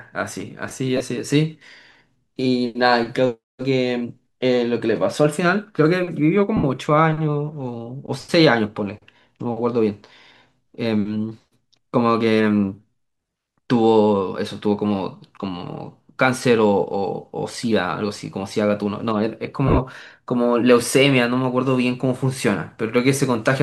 Así, así, así, así. Y nada, y creo que eh, lo que le pasó al final, creo que vivió como ocho años o, o 6 años, ponle. No me acuerdo bien em, como que em, tuvo eso, tuvo como, como cáncer o, o, o SIDA, algo así, como SIDA gatuno. No, es, es como, como leucemia, no me acuerdo bien cómo funciona, pero creo que se contagia